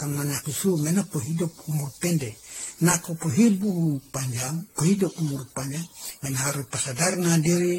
atau nanga nafisu maena po hidup umur pende nako po hibu umur panjang po hidup umur panjang mena harus pa sadari nanga diri